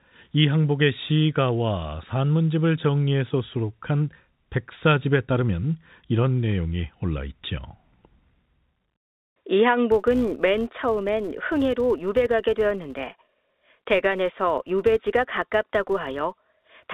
이 항복의 시가와 산문집을 정리해서 수록한 백사집에 따르면 이런 내용이 올라 있죠. 이 항복은 맨 처음엔 흥해로 유배가게 되었는데 대간에서 유배지가 가깝다고 하여